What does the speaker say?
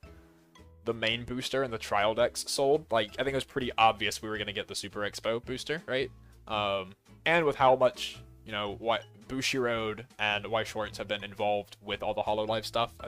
the main booster and the trial decks sold, like, I think it was pretty obvious we were going to get the Super Expo booster, right? Um, and with how much, you know, what Bushiroad and Weiss Schwarz have been involved with all the HoloLive stuff, I